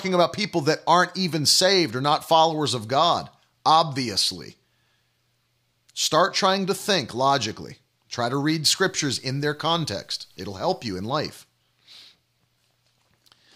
about people that aren't even saved or not followers of God, obviously. Start trying to think logically. Try to read scriptures in their context. It'll help you in life.